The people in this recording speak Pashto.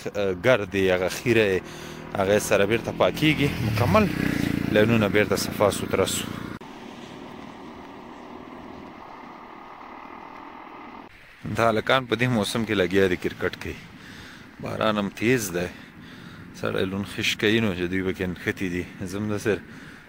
ګرد هغه خیره هغه سره بیرته پاکیږي مکمل لنونه بیرته صفا سوترسو دا لکان په دې موسم کې لګیا دي کرکټ کې باران هم تیز دی سړی لون خش کوي نو چې دوی پکې نښتي دي زم د سر